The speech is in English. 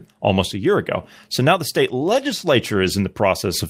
almost a year ago. So now the state legislature is in the process of